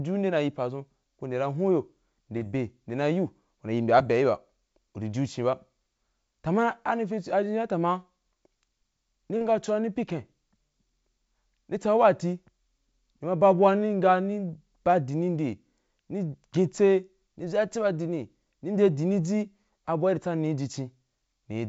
nde ro yi padʒun ku nde ra hwin hyo ku nde be ra yiu na yimbyaa abe ayi ba uri jiu chin ba tanma ani fintsa azhinzhin baatama, ni nga choa ni pikan nitsa bu baati nma ba bia ni nga ni ba dini nde ni ghenche ni vyache ba dini ne mbye diniji ahua iri tsanni jichi nii